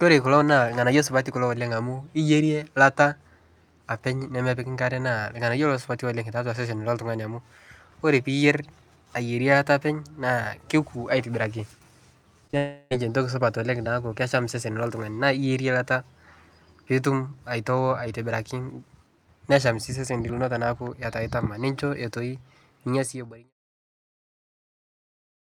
Kore kuloo naa lghanayo supatii oleng amu iyerie lataa lataa apeny nemepiki nkare naa lghanayo lolo supati taatua sesen loltungani amu Kore piiyer ayerie lataa ake apeny naa kokuu aitibiraki ninshe ntokii supat naaku kesham sesen loltunganii naa iyerie lataa piitum aitoo aitibirakii nesham sii sesen linoo tanaaku etaa itamaa ninshoo etoi ninya sii ebore inia lata amu Kore lata naa ntoki nasham sesen